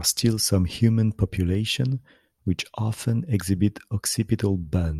still some human populations which often exhibit occipital buns.